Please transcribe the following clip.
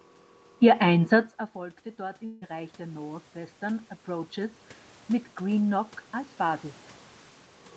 Ihr Einsatz erfolgte dort im Bereich der „North Western Approaches“ mit Greenock als Basis.